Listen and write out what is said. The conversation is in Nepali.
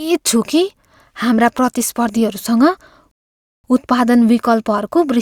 छु कि हाम्रा प्रतिस्पर्धीहरूसँग उत्पादन विकल्पहरूको